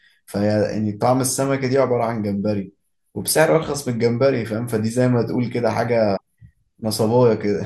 فهي يعني طعم السمكة دي عبارة عن جمبري وبسعر أرخص من الجمبري فاهم فدي زي ما تقول كده حاجة نصباية كده